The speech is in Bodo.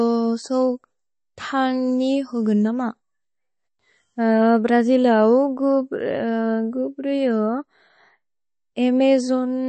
क्सो तन् नि क्सो गुन म। भ्रजिलौ गुब्रु जो एमे